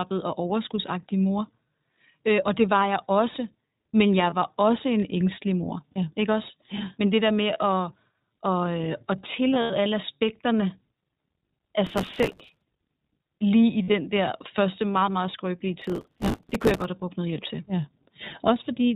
og overskudsagtig mor. Øh, og det var jeg også, men jeg var også en ængstelig mor. Ja. Ikke også? Ja. Men det der med at, at, øh, at tillade alle aspekterne af sig selv, lige i den der første meget, meget skrøbelige tid, ja. det kunne jeg godt have brugt noget hjælp til. Ja. Også fordi